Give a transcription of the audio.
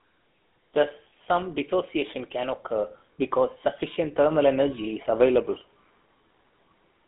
Thus some dissociation can occur because sufficient thermal energy is available.